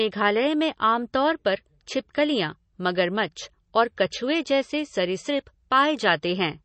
मेघालय में आम तौर पर छिपकलियाँ, मगरमच्छ और कछुए जैसे सरीसृप पाए जाते हैं।